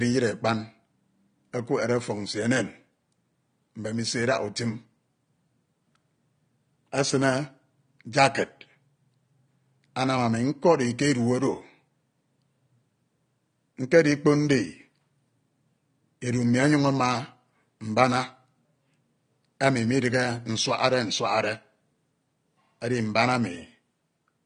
ediyine ekpan ekwehede ofon nsie enen mbemisi e daha utim, esine jacket, anan ami nkori ke edu oro. Nkedi kpoñ ndi, edu mnu onyuñ ama mbona emi midighe nsuakade nsuakade edi mbana emi